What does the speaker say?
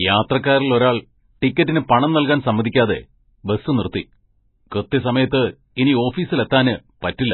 യാത്രക്കാരിൽ ഒരാൾ ടിക്കറ്റിന് പണം നൽകാൻ സമ്മതിക്കാതെ ബസ് നിർത്തി, കൃത്യസമയത്ത് ഇനി ഓഫീസിൽ എത്താന് പറ്റില്ല.